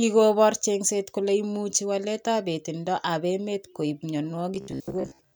Kikopor chengset kole imuchi walet ab itonet ab emet koib mnyanwek chutok